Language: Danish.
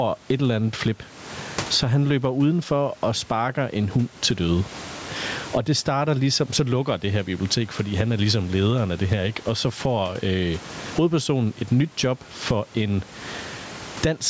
et eller andet flip så han løber udenfor og sparker en hund til døde. Og det starter ligesom, så lukker det her bibliotek, fordi han er ligesom lederen af det her, ikke? Og så får øh, hovedpersonen et nyt job for en dansk